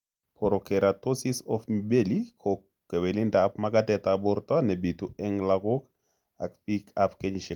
Porokeratosis of mibelli ko kewelindop magatetab borto nebitu eng' lagok ak biikab kenyisiekab